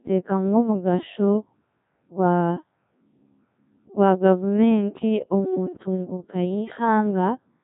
ngu omugasho gwa- gwa gavumenti omu ntunguuka y'eighanga